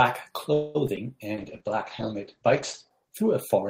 black clothing and a black helmet bikes through a forest